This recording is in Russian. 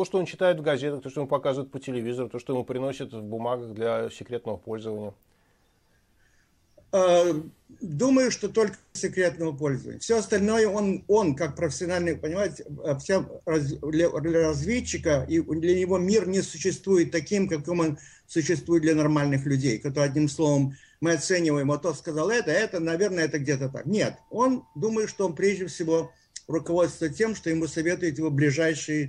что он читает в газетах, то, что ему показывают по телевизору, то, что ему приносят в бумагах для секретного пользования. Э, думаю, что только секретного пользования. Все остальное он, он как профессиональный, понимаете, э, всем раз, для разведчика, и для него мир не существует таким, каким он существует для нормальных людей, которые одним словом мы оцениваем, а тот сказал это, это, наверное, это где-то так. Нет, он думает, что он прежде всего руководствуется тем, что ему советует его ближайший,